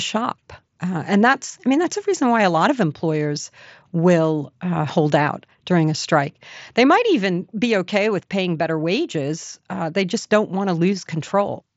shop. Uh, and that's, I mean, that's a reason why a lot of employers will uh, hold out during a strike. They might even be okay with paying better wages. Uh, they just don't want to lose control.